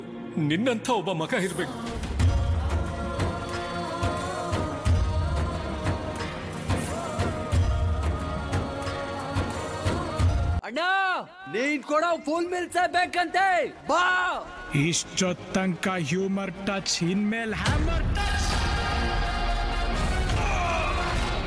ನಿನ್ನಂತ ಒಬ್ಬ ಮಗ ಇರಬೇಕು ಅಣ್ಣ ನೀನ್ ಕೂಡ ಫುಲ್ ಮಿಲ್ಸ್ ಬೇಕಂತೆ ಬಾ ಇಷ್ಟೊತ್ತಂಕ ಹ್ಯೂಮರ್ ಟಚ್ ಇನ್ಮೇಲ್ ಹ್ಯಾಮರ್ ಟಚ್